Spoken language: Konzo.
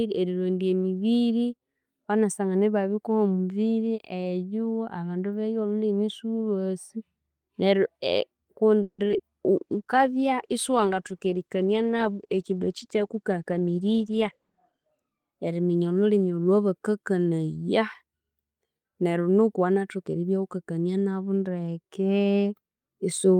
erirondya emibiri, wukanasangana ibabirikuha omubiri eyu, abandu beyu olhulimi isiwulhwasi, neryo ee kundi wu wukabya isiwangathoka erikania n'abo, ekindu eky'o ikyakukakamirirya eriminya olhulimi olwabakakanaya neryo nuku wanathoka eribya wukakania n'abo ndeekee isiwuwithe